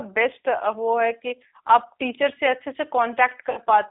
best वो है कि आप टीचर से अच्छे से कांटेक्ट कर पाते